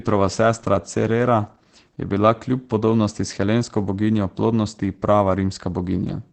sestra Cerera je bila kljub podobnosti s helensko boginjo plodnosti prava rimska boginja.